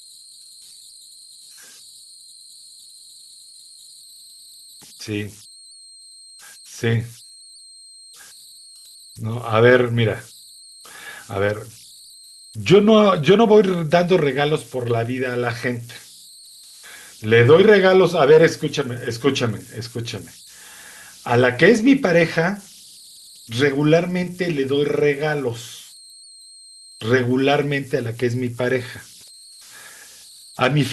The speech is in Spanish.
sí, sí, no, a ver, mira, a ver, yo no, yo no voy dando regalos por la vida a la gente. Le doy regalos, a ver, escúchame, escúchame, escúchame. A la que es mi pareja, Regularmente le doy regalos, regularmente a la que es mi pareja. A mi